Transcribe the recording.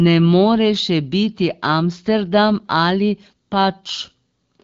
Ne more še biti Amsterdam, ali pač?